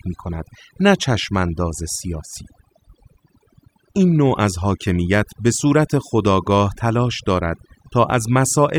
می کند، نه چشمانداز سیاسی. این نوع از حاکمیت به صورت خداگاه تلاش دارد تا از مسائل